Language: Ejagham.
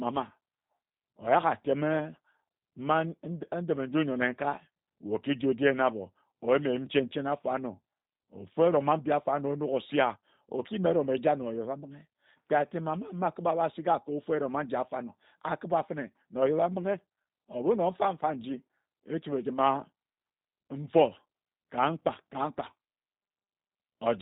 ama oyak ateme mma ndipe-nju nyor mkai wae okiji oji yin abor oyime nchen nchen afanor ofe erom afanor onok osia okiyim erom eja na ojebambinghi kpe atem ama mba akiba abasika ko ofu erom afanor akiba fene na ojebambinghi owunor mfa mfa nji echibi ejima mfor ka mkpa ka mkpa